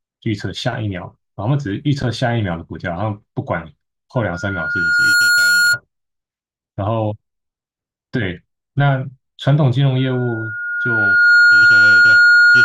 预测下一秒。然后他们只是预测下一秒的股价，然后不管后两三秒的事情，只预测下一秒。然后对，那传统金融业务就无所谓，都基本